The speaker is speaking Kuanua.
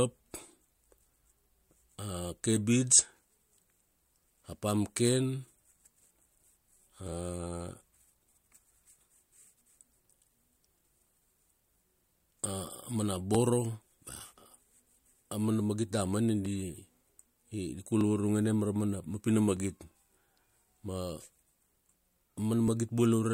acabbage, apamken, aumana boro, bea aumana magit damana nina di-kul vurungene mara auamana mapina magit ma aumana magit bulang ure